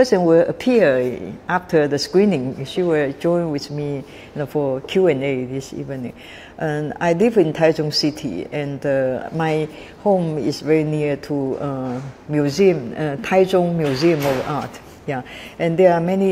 person will appear after the screening. She will join with me you know, for Q and A this evening. And I live in Taichung City, and uh, my home is very near to uh, museum, uh, Taichung Museum of Art yeah. And there are many